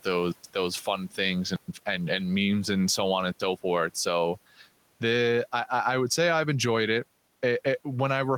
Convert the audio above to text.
those those fun things and and and memes and so on and so forth. So the I, I would say I've enjoyed it. It, it. When I